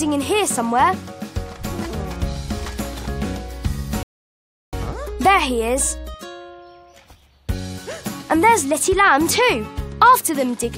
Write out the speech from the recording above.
in here somewhere. There he is. And there's Litty Lamb too. After them,